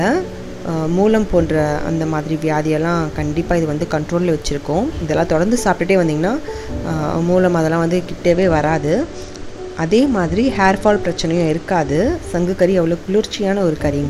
மூலம் போன்ற அந்த மாதிரி வியாதியெல்லாம் கண்டிப்பாக இது வந்து கண்ட்ரோலில் வச்சுருக்கோம் இதெல்லாம் தொடர்ந்து சாப்பிட்டுட்டே வந்தீங்கன்னா மூலம் அதெல்லாம் வந்து கிட்டவே வராது அதே மாதிரி ஹேர் ஃபால் பிரச்சனையும் இருக்காது சங்கு கறி அவ்வளோ குளிர்ச்சியான ஒரு கறிங்க